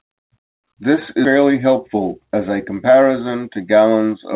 This is fairly helpful as a comparison to gallons of